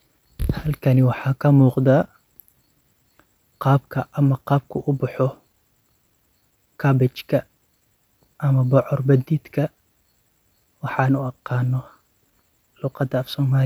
Halkani waxaa ka muqdaa qabka ama qabku ubaho kabejka ama bocor badidka. Waxaan u aqaano luqada afsoomaaliga